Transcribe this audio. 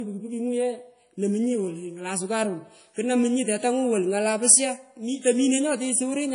puki puki nyu ye nomunyi wolu ngala sukarun kunamunyi tetangu wolu ngala pusha to tomine nyotesorenyi